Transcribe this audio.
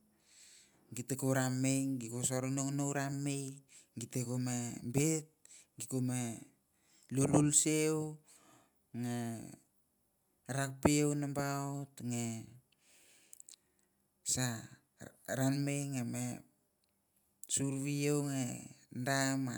gite ranamei gite sor ngou ngou ranamei gitem no bit lulu siau rakpet iau nambaut ran mei ve survi isau ngan da